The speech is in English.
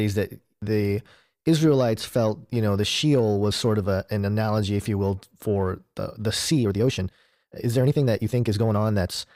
that the Israelites felt, you know, the Sheol was sort of a, an analogy, if you will, for the, the sea or the ocean. Is there anything that you think is going on that's